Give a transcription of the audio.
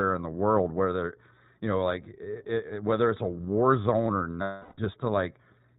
in the world, whether, you know, like it, it, whether it's a war zone or not, just to like